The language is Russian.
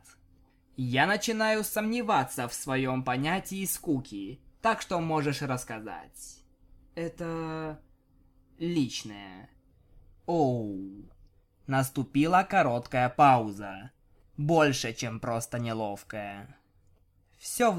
«Я начинаю сомневаться в своем понятии скуки, так что можешь рассказать». «Это... личное». «Оу, Наступила короткая пауза. Больше, чем просто неловкая. «Все в